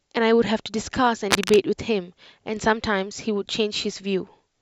and I would have to discuss and debate with him and sometimes he would change his view